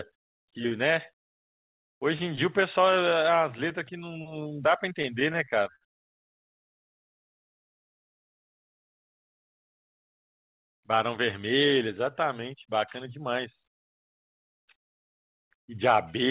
que, né? Hoje em dia o pessoal, as letras que não, não dá pra entender, né, cara? Barão Vermelho, exatamente, bacana demais. E de